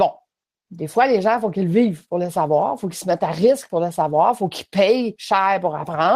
bon, des fois, les gens, il faut qu'ils vivent pour le savoir, il faut qu'ils se mettent à risque pour le savoir, il faut qu'ils payent cher pour apprendre.